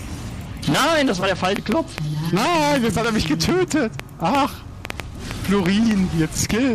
Nein, das war der falsche Klopf. Nein, jetzt hat er mich getötet. Ach. Florin, jetzt killt,